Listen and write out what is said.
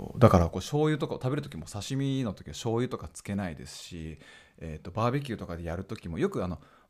だからこう醤油とかを食べる時も刺身の時は醤油とかつけないですし、えっと、バーベキューとかでやるときもよくあの